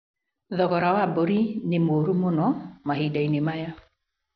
Thogora wa mbũri nĩ mũũru mũno mahinda-inĩ maya